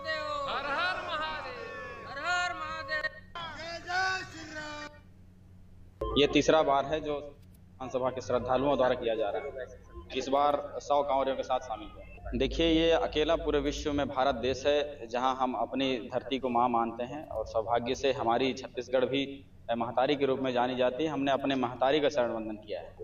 ये तीसरा बार है जो विधानसभा के श्रद्धालुओं द्वारा किया जा रहा है इस बार सौ कांवरियों के साथ शामिल हुए देखिए ये अकेला पूरे विश्व में भारत देश है जहां हम अपनी धरती को माँ मानते हैं और सौभाग्य से हमारी छत्तीसगढ़ भी महतारी के रूप में जानी जाती है हमने अपने महतारी का शरण वंदन किया है